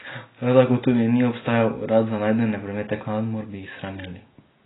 Prav tako tudi ni obstajal urad za najdene predmete, kamor bi jih shranili.